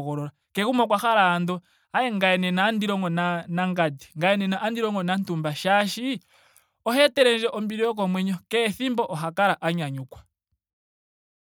hogolola. Kehe gumwe okwa hala andola aye ngame nena otandi longo na- na ngandi. ngame nena otandi longo na ngtumba shaashi oha etelendje ombili yokomwenyo. Kehe ethimbo oha kala a nyanyukwa